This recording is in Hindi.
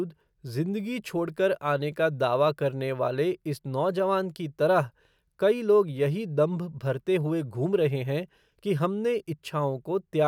जिंदगी छोड़ कर आने का दावा करने वाले इस नौजवान की तरह कई लोग यही दंभ भरते हुए घूम रहे हैं कि हमने इच्छाओं को त्याग